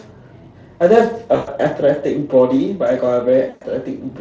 I don't have a athletic body but I got a very athletic